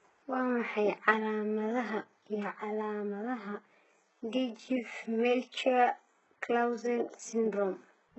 Waa maxay calaamadaha iyo calaamadaha Dyggve Melchior Clausen syndrome?